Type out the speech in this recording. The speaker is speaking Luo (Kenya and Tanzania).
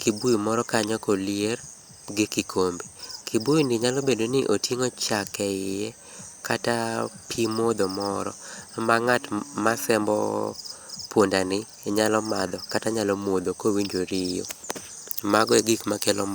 kibuyi moro kanyo kolier gi kikombe. Kibuyi nyalo bedo ni oting'o chak eiye kata pi modho moro ma ng'at masembo pundani, nyalo madho kata nyalo modho kowinjo riyo. Mago e gik makelo